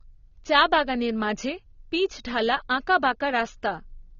চা বাগানের মাঝে পিচঢালা আঁকাবাঁকা রাস্তা।